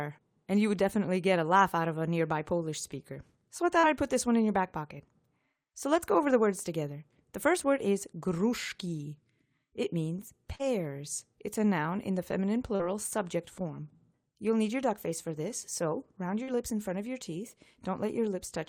and you would definitely get a laugh out of a nearby Polish speaker. So I thought I'd put this one in your back pocket. So let's go over the words together. The first word is gruszki. It means pears. It's a noun in the feminine plural subject form. You'll need your duck face for this, so round your lips in front of your teeth, don't let your lips touch